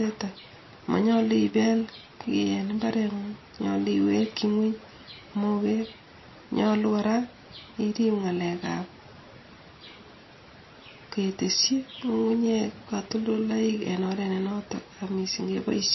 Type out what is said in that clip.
nenotetai, monyolu ipeel kiiy eng imbarengung , nyolu iwekchi ngweny mopeek, nyolu kora irip ngalekab kiteshi ngungunyek katoldolaik en oret nenoto ak mising kepoishe